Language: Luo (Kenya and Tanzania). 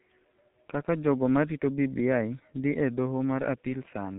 Kaka jogo ma rito BBI dhi e Doho mar Apil sani